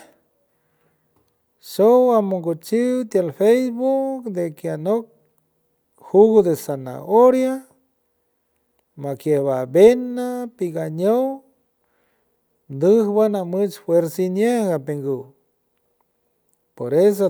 sow a amocuchuch tiel facebook diki anock jugo de zanahoria makiek avena pigañow nduj wa na much fuerzi iñiej apengu por eso